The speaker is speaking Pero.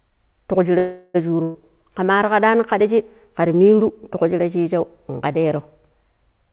ti ku shira shuro kamar kaɗani kadiji kar miru ti ku shira chig̱au kaɗero